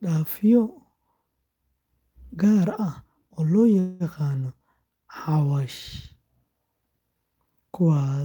gaar ah oo loo yaqaan "xawaash"